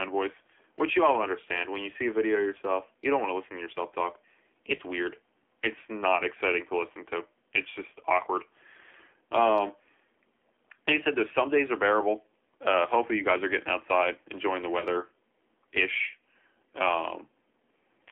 own voice, which you all understand. When you see a video yourself, you don't want to listen to yourself talk. It's weird. It's not exciting to listen to. It's just awkward. Um, like I said, though, some days are bearable. Uh, hopefully, you guys are getting outside, enjoying the weather ish. Um,